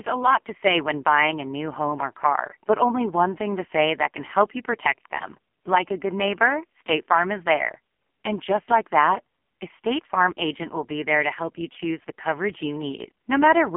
a lot to say when buying a new home or car, but only one thing to say that can help you protect them. Like a good neighbor, State Farm is there. And just like that, a State Farm agent will be there to help you choose the coverage you need, no matter where